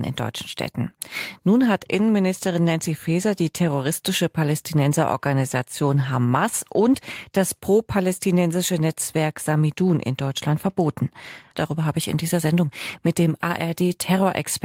in deutschen Städten. Nun hat Innenministerin Nancy Faeser die terroristische Palästinenserorganisation Hamas und das pro-palästinensische Netzwerk Samidun in Deutschland verboten. Darüber habe habe ich in dieser Sendung mit dem ARD-Terrorexperten